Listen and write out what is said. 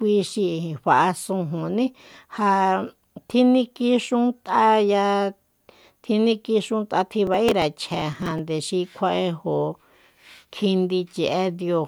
kui xi fa'asunjuní ja tjinikixunt'aya tjinikixunt'a tji ba'ére chje jande xi kju'ejo kjindichi'e diu